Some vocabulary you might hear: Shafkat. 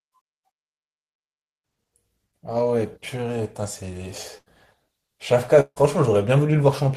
Ah ouais, purée, putain, c'est. Shafkat, franchement, j'aurais bien voulu le voir champion.